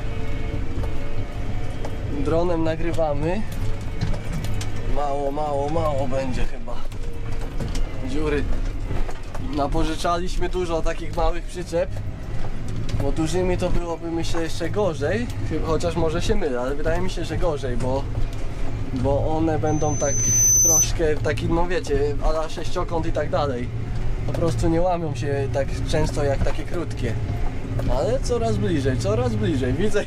Dronem nagrywamy. Mało, mało, mało będzie chyba dziury. Napożyczaliśmy dużo takich małych przyczep, bo dużymi to byłoby myślę jeszcze gorzej, chociaż może się mylę, ale wydaje mi się, że gorzej, bo, bo one będą tak troszkę taki, no wiecie, ala sześciokąt i tak dalej. Po prostu nie łamią się tak często jak takie krótkie. Ale coraz bliżej, coraz bliżej. Widzę